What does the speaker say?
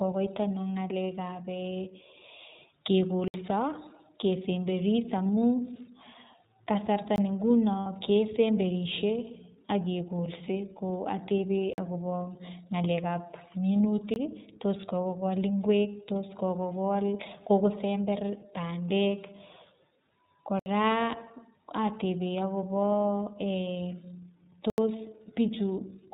toskokoit anoo ngalekap kegolso kesemberis amun kasarta ni ngunon kesemberishe ak kekolse atebe akobo ngalekap minutik toss kokol ngweki tos kokol kokosember bandeki kora ateben akopo tos bichu